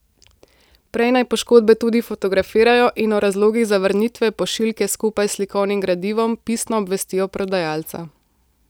Prej naj poškodbe tudi fotografirajo in o razlogih zavrnitve pošiljke skupaj s slikovnim gradivom pisno obvestijo prodajalca.